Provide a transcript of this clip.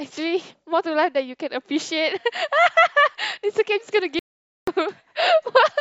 actually more to life then you can appreciate it's okay I'm just going to give